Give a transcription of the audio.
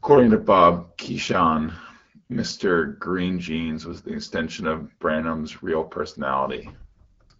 According to Bob Keeshan, Mr. Green Jeans was an extension of Brannum's real personality.